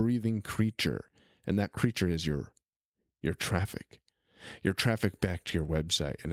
breathing creature, and that creature is your your traffic. Your traffic back to your website, and